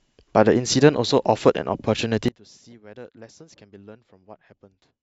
but the incident also offered an opportunity